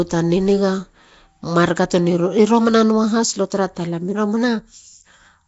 ta niganiga. i romana